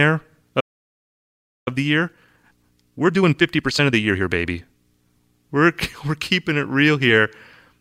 there of the year. We're doing fifty percent of the year here, baby. We're we're keeping it real here